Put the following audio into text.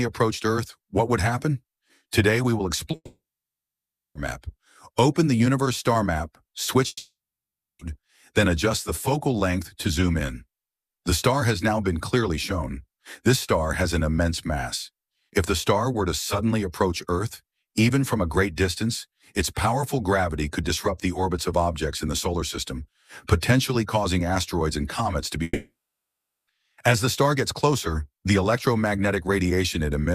approached Earth, what would happen? Today, we will explore Map. Open the Universe Star Map, switch mode, then adjust the focal length to zoom in. The star has now been clearly shown. This star has an immense mass. If the star were to suddenly approach Earth, even from a great distance, its powerful gravity could disrupt the orbits of objects in the solar system, potentially causing asteroids and comets to be As the star gets closer, the electromagnetic radiation it emits